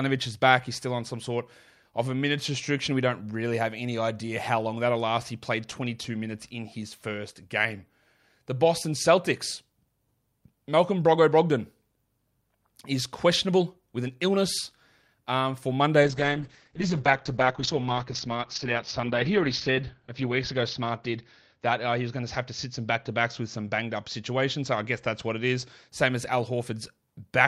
Bogdanovic is back. He's still on some sort of a minutes restriction. We don't really have any idea how long that'll last. He played 22 minutes in his first game. The Boston Celtics, Malcolm Brogo Brogdon, is questionable with an illness um, for Monday's game. It is a back to back. We saw Marcus Smart sit out Sunday. He already said a few weeks ago, Smart did, that uh, he was going to have to sit some back to backs with some banged up situations. So I guess that's what it is. Same as Al Horford's back